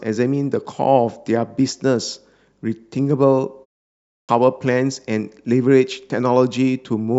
examine the core of their business rethinkable manpower plans and leverage technology to